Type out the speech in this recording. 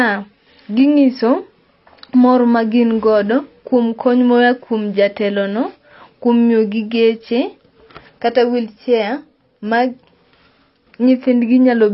ging'iso mor ma gin godo kuom kony moya kuom jatelono kuom miyogi geche kata wheelchair ma nyithindgi nyalo